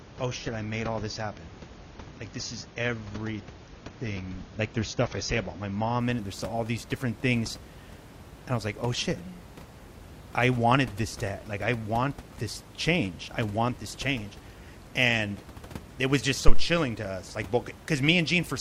oh shit, I made all this happen. Like this is everything. Like there's stuff I say about my mom in it. There's all these different things, and I was like, oh shit. Yeah. I wanted this to like I want this change. I want this change. And it was just so chilling to us. Like, because me and Gene, for